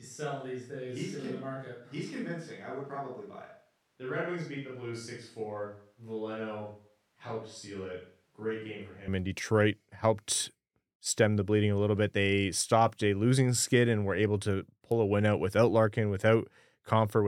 sell these days, he's given con- the market. He's convincing. I would probably buy it. The Red Wings beat the Blues six four. Veleno helped seal it great game for him. And Detroit helped stem the bleeding a little bit. They stopped a losing skid and were able to pull a win out without Larkin, without Compher,